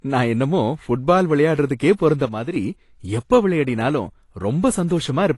நான் என்னமோ ஃபுட்பால் விளையாடுறதுக்கே பொறந்த மாதிரி, எப்ப விளையாடினாலும் ரொம்ப சந்தோஷமா